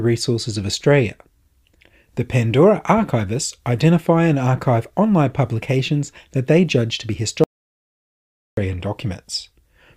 Resources of Australia the Pandora archivists identify and archive online publications that they judge to be historically Australian documents